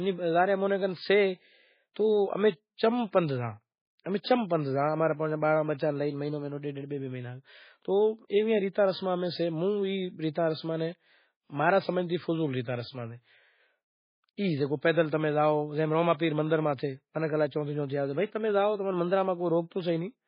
مرتیو تھی زائیسے تو ہوے تو تھی گیو مرنڑو ہوے شمشان ماں لئی زانڑ بھی ضروری سے جم ماں را ماں مڑہ نے اتا رے امیں پرتھوی سما آلاساں پنڑ اماں را ماں